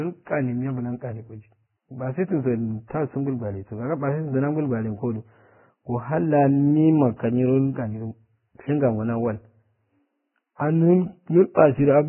qani men han gani jojik base sojo tasokol kwaleso agai basesison nagul kwanek ju gohan name ma kal niro nule gani shenka awunawal anul nulbasida